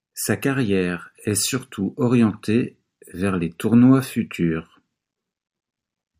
Sa carrière est surtout orientée vers les tournois Future.